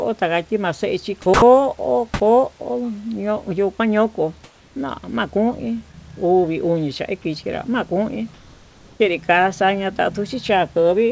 takaí chimaxechi ko'o ko'o yukua ñoko no'o makuin ndugui uñi chakixhinrá makuin chenri ka'a xaña kuchichá kovii